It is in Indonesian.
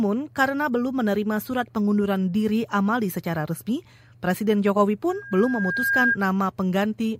Namun, karena belum menerima surat pengunduran diri Amali secara resmi, Presiden Jokowi pun belum memutuskan nama pengganti